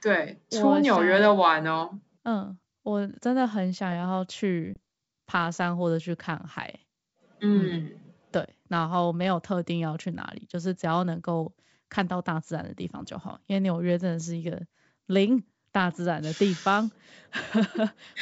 对，出纽约的玩哦。嗯，我真的很想要去爬山或者去看海。嗯，对，然后没有特定要去哪里，就是只要能够看到大自然的地方就好。因为纽约真的是一个零大自然的地方，我